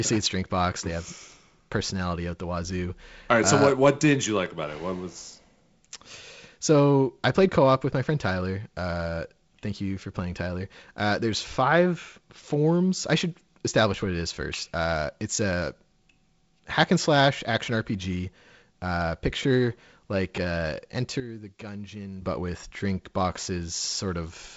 it's DrinkBox. They have personality out the wazoo. All right. So uh, what what did you like about it? What was so I played co-op with my friend Tyler. Uh, thank you for playing, Tyler. Uh, there's five forms. I should establish what it is first. Uh, it's a hack and slash action RPG. Uh, picture like uh, Enter the Gungeon, but with DrinkBox's, sort of